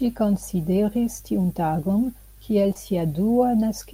Ŝi konsideris tiun tagon kiel sia dua